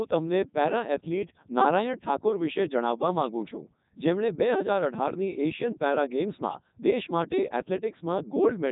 તમને para athlete Narayan Thakur વિશે જણાવવા માગું છું જેમણે બે હજાર અઢારની એશિયન પેરા ગેમ્સમાં દેશ માટે એથ્લેટિક્સમાં ગોલ્ડ